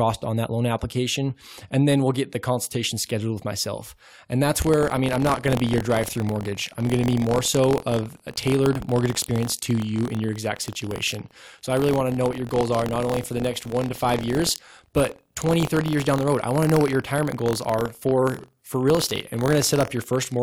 crossed on that loan application. And then we'll get the consultation scheduled with myself. And that's where, I mean, I'm not going to be your drive through mortgage. I'm going to be more so of a tailored mortgage experience to you in your exact situation. So I really want to know what your goals are, not only for the next one to five years, but 20, 30 years down the road. I want to know what your retirement goals are for for real estate. And we're going to set up your first